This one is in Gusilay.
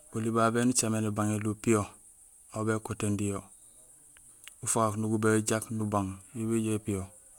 Oli babé éni ucaméén bébang éliw piyo, aw bé kotondi yo ufaak nugubéén yo jaak nubang, yo béju épiyo.